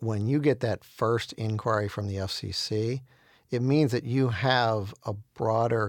when you get that first inquiry from the FCC, it means that you have a broader